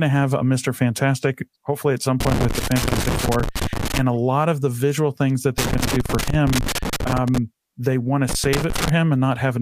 to have a mr fantastic hopefully at some point with the fantastic four and a lot of the visual things that they're going to do for him um, they want to save it for him and not have